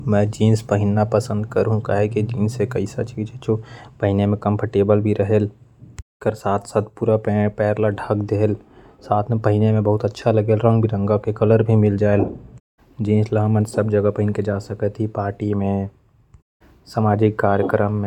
मैं जींस पहनना ज्यादा पसन्द करहूं। ये रंग बिरंगा मिल जायल पैर भी धक जायल। और सब जगह पहन के जा सकत ही। शर्ट्स के